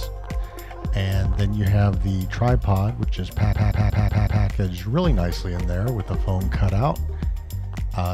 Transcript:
and then you have the tripod, which is packaged really nicely in there with a the foam cutout. Uh,